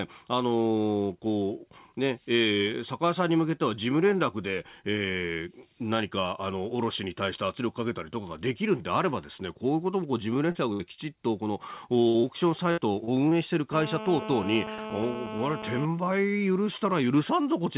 あのこう、ね、えー、酒屋さんに向けては事務連絡で、えー、何か、あの、卸に対して圧力かけたりとかができるんであればですね、こういうこともこう事務連絡できちっと、この、オークションサイトを運営ししてる会社等々に、おこれ転売許したら許さんぞこち